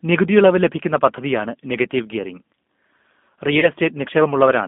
നികുതി ഇളവ് ലഭിക്കുന്ന പദ്ധതിയാണ് നെഗറ്റീവ് ഗിയറിംഗ് റിയൽ എസ്റ്റേറ്റ് നിക്ഷേപമുള്ളവരാണ്